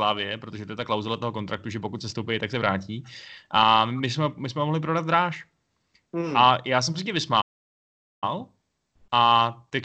Slávie, protože to je ta klauzula toho kontraktu, že pokud se stoupí, tak se vrátí. A my jsme, my jsme mohli prodat dráž. Hmm. A já jsem se ti vysmál, a teď